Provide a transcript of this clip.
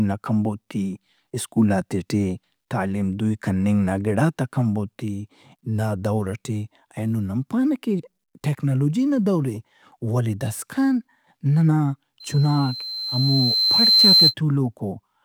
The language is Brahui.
نا کمبوتی، سکول نا تہٹی تعلیم دوئی کننگ نا گڑات آ کمبوت، نا دور ئٹی نن پانہ کہ ٹیکنالوجی نا دور اے ولے داسکان نن چُناک ہمو پڑچاتے آ تولوک او۔